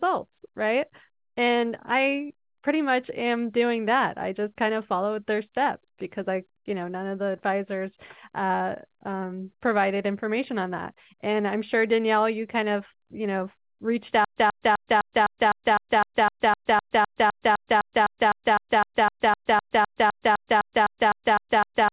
results. Right. And I pretty much am doing that. I just kind of follow their steps because I you know none of the advisors uh, um, provided information on that and i'm sure danielle you kind of you know reached out